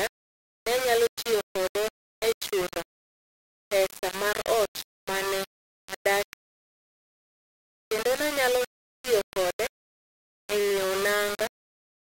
ne anyalo tiyo kode e chulo pesa mar ot mane adakie. Kendo ne anyalo tiyo kode e ngiew nanga